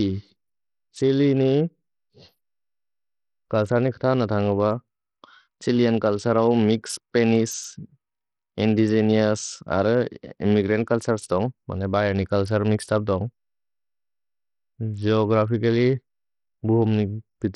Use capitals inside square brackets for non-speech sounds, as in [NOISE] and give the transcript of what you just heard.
Chile नि [HESITATION] कल्सर् ने क्थ न थन्ग ब छिल्लिअन् कल्सर् औ मिक्स् स्पनिश्। [HESITATION] इन्दिगेनेओउस् अर्र इम्मिग्रन्त् कल्सर् स्तोन्ग् बन्दे बयनि कल्सर् मिक्सेद् उप् स्तोन्ग्। [HESITATION] गेओग्रफिचल्ल्य् बुहोम् ने [HESITATION]